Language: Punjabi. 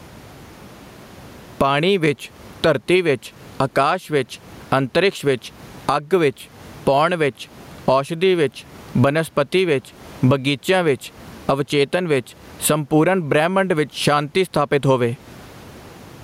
ਪਾਣੀ ਵਿੱਚ, ਧਰਤੀ ਵਿੱਚ, ਆਕਾਸ਼ ਵਿੱਚ, ਅੰਤਰਿਕਸ਼ ਵਿੱਚ, ਅੱਗ ਵਿੱਚ, ਪੌਣ ਵਿੱਚ, ਔਸ਼ਧੀ ਵਿੱਚ, ਬਨਸਪਤੀ ਵਿੱਚ, ਬਗੀਚਿਆਂ ਵਿੱਚ ਅਵਚੇਤਨ ਵਿੱਚ, ਸੰਪੂਰਨ ਬ੍ਰਹਿਮੰਡ ਵਿੱਚ ਸ਼ਾਂਤੀ ਸਥਾਪਿਤ ਹੋਵੇ।